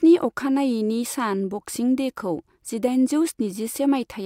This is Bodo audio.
अखानायैनि सान ब'क्सिं डेखौ जिदाइनजौ स्निजिसे मायथाइयाव